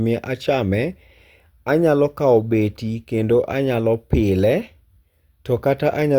mi achame, anyalo kao beti kendo anyalo pile, to kata anyalo